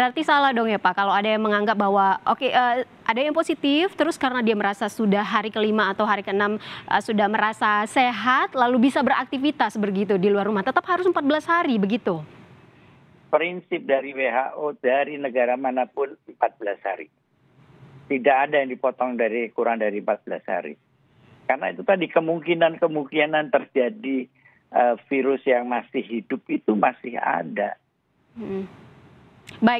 Berarti salah dong ya Pak, kalau ada yang menganggap bahwa oke okay, uh, eh, ada yang positif, terus karena dia merasa sudah hari kelima atau hari keenam uh, sudah merasa sehat, lalu bisa beraktivitas begitu di luar rumah, tetap harus 14 hari begitu prinsip dari WHO dari negara manapun 14 hari. Tidak ada yang dipotong dari kurang dari 14 hari. Karena itu tadi kemungkinan-kemungkinan terjadi uh, virus yang masih hidup itu masih ada. Hmm. Baik,